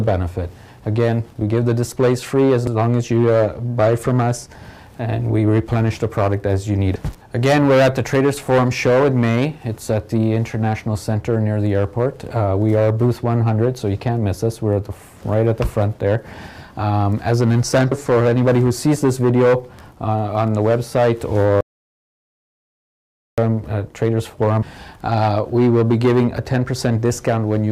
benefit. Again, we give the displays free as long as you uh, buy from us, and we replenish the product as you need Again, we're at the Traders Forum show in May. It's at the International Center near the airport. Uh, we are booth 100, so you can't miss us. We're at right at the front there. Um, as an incentive for anybody who sees this video uh, on the website or program uh, Traders Forum, uh, we will be giving a 10% discount when you